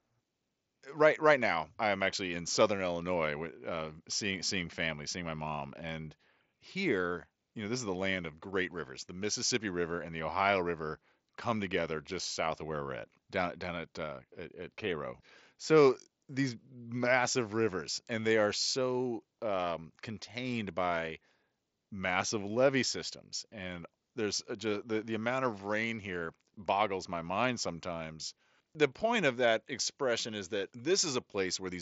right right now I am actually in Southern Illinois, uh, seeing seeing family, seeing my mom, and here you know this is the land of great rivers. The Mississippi River and the Ohio River come together just south of where we're at, down down at uh, at, at Cairo. So these massive rivers, and they are so um, contained by massive levee systems, and there's uh, just the, the amount of rain here boggles my mind sometimes the point of that expression is that this is a place where these